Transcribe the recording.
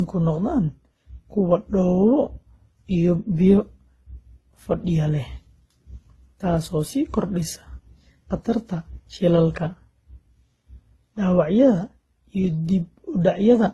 noqdaan kuwo dhoobo iyo biyo fadhiya leh, taasoo sii kordhisa khatarta shilalka, dhaawacyada, iyo dib u dhacyada